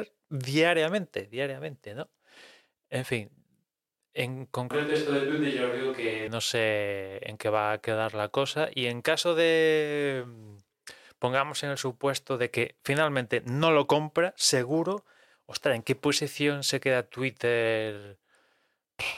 diariamente, diariamente, ¿no? En fin, en concreto esto de Twitter yo os digo que no sé en qué va a quedar la cosa y en caso de pongamos en el supuesto de que finalmente no lo compra, seguro. Ostras, ¿en qué posición se queda Twitter?